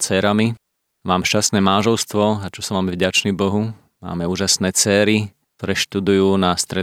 cérami. Mám šťastné mážovstvo, a čo som veľmi vďačný Bohu. Máme úžasné céry, ktoré študujú na stredných